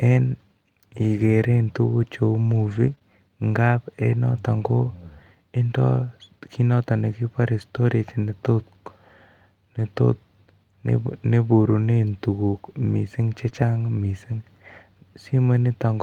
korotortin kiiger tuguk cheu tuhu n by indii notot koburune tuguk missing chechang middinhsimoit nito